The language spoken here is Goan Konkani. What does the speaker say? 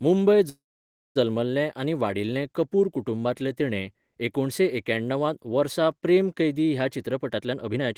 मुंबय जल्मल्ले आनी वाडिल्ले कपूर कुटुंबांतले तिणे, एकुणीसशें एक्याणवांत वर्सा प्रेम कैदी ह्या चित्रपटांतल्यान अभिनयाची